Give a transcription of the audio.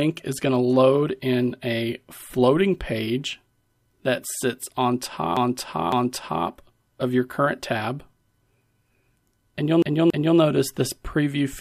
is going to load in a floating page that sits on top of your current tab. And you'll notice this preview